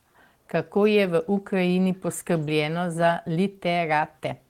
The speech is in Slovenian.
Kako je v Ukrajini poskrbljeno za literate?